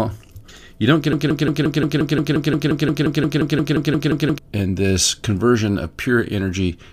you don't get and this conversion of pure energy